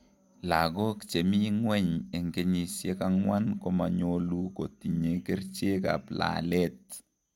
Logok chemii ng'weny eng' kenyisiek ang'wan komanyolu kotinye kercheek ab laalet